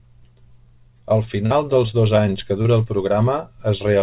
Al final dels dos anys que dura el programa es